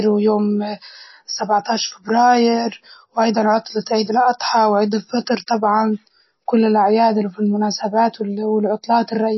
ويوم سبعة عشر فبراير، وأيضاً عطلة عيد الأضحى وعيد الفطر طبعاً كل العطلات